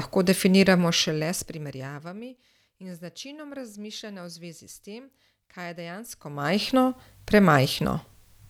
lahko definiramo šele s primerjavami in z načinom razmišljanja v zvezi s tem, kaj je dejansko majhno, premajhno.